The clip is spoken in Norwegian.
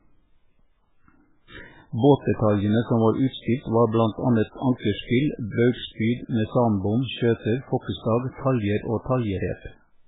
Båtdetaljene som var utstilt var blant annet ankerspill, baugspyd, mesanbom, skjøter, fokkestag, taljer og taljerep.